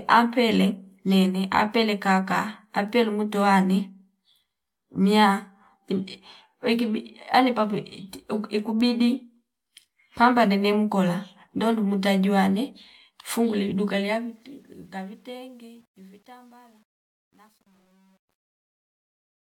ampele ni- ni apele kakaa apelu nguto wani nia ali pape ikubidi pamba ndeni mkola ndonu mutaju wane funguli dukaliavi tavi tenge ivatambala nasuma mummu kwene